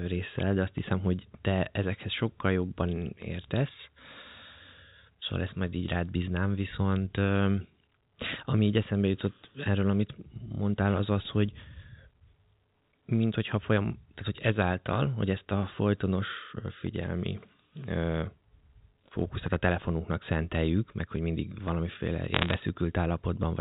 résszel, de azt hiszem, hogy te ezekhez sokkal jobban értesz, szóval ezt majd így rád bíznám, viszont ami így eszembe jutott erről, amit mondtál, az az, hogy mint hogyha folyam, tehát hogy ezáltal, hogy ezt a folytonos figyelmi fókuszt, tehát a telefonunknak szenteljük, meg hogy mindig valamiféle ilyen beszűkült állapotban